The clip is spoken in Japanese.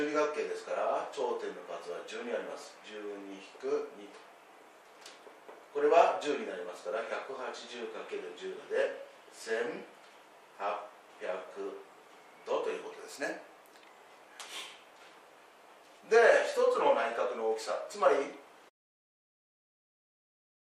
十二角形ですから頂点の数は12あります12引くこれは10になりますから 180×10 で1800度ということですねで1つの内角の大きさつまり頂点が角が